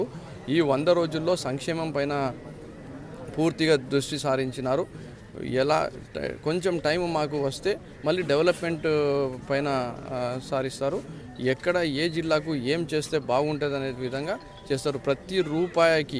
ఈ వంద రోజుల్లో సంక్షేమం పైన పూర్తిగా దృష్టి సారించినారు ఎలా కొంచెం టైం మాకు వస్తే మళ్ళీ డెవలప్మెంట్ పైన సారిస్తారు ఎక్కడ ఏ జిల్లాకు ఏం చేస్తే బాగుంటుంది అనే విధంగా చేస్తారు ప్రతి రూపాయికి